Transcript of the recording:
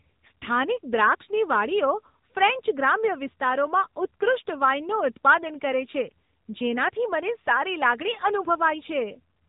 સ્થાનિક દ્રાક્ષની વાડીઓ ફ્રેન્ચ ગ્રામ્ય વિસ્તારોમાં ઉત્કૃષ્ટ વાઇનનું ઉત્પાદન કરે છે, જેનાથી મને સારી લાગણી અનુભવાય છે.